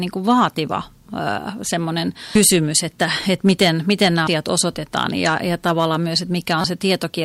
niin kuin vaativa semmoinen kysymys, että, että miten, miten nämä asiat osoitetaan ja, ja tavallaan myös, että mikä on se tietokirjan